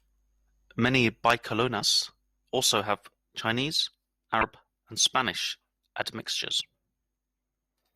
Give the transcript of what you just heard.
Many Bicolanos also have Chinese, Arab, and Spanish admixtures.